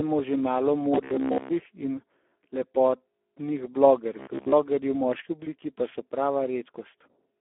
že malo morje modnih in lepotnih blogerk, blogerji v moški obliki pa so prava redkost.